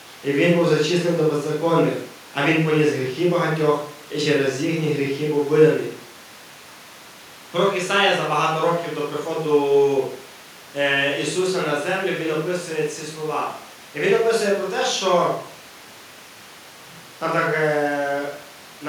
і він був зачислений до беззаконних, а він поніс гріхи багатьох і через їхні гріхи був виданий. Про Ісая за багато років до приходу е, Ісуса на землю Він описує ці слова. І Він описує про те, що там так е, на